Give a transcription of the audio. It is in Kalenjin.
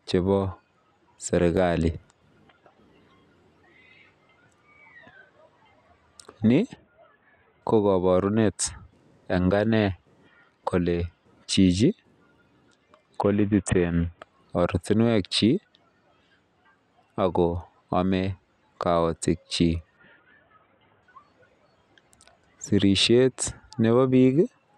chebo serkali. Ni ko kaborunet eng ane kole chichi kolititen ortinwekyik ago ome kaotikyik sirisyet nebo bik iih